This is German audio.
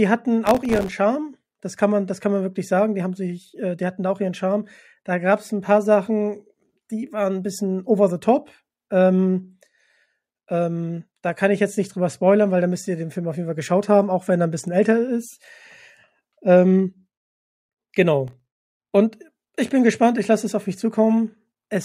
die hatten auch ihren Charme. Das kann man, das kann man wirklich sagen. Die haben sich, äh, die hatten auch ihren Charme. Da gab es ein paar Sachen, die waren ein bisschen over the top. Ähm, ähm, da kann ich jetzt nicht drüber spoilern, weil da müsst ihr den Film auf jeden Fall geschaut haben, auch wenn er ein bisschen älter ist. Ähm, genau. Und ich bin gespannt, ich lasse es auf mich zukommen. Es